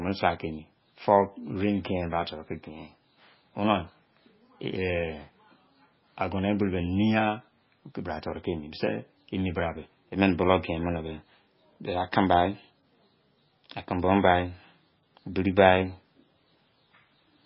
ye ke kice nuwa ansonowai bulu bu niya ebi tom ba ke mi, emene bulon tcene beh keme bo bai diri bai